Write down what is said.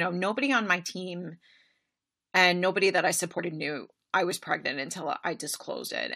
know, nobody on my team and nobody that I supported knew I was pregnant until I disclosed it.